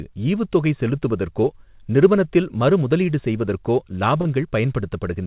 ஈவுத்தொகை செலுத்துவதற்கோ நிறுவனத்தில் மறுமுதலீடு செய்வதற்கோ லாபங்கள் பயன்படுத்தப்படுகின்றன.